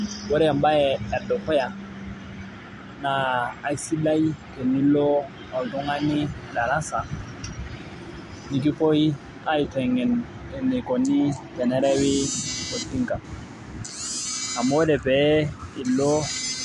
ore embae edukuya na tenilo oltungani darasa, nikipoi aitengen eningo tenireo oltinga, amu ore pee ilo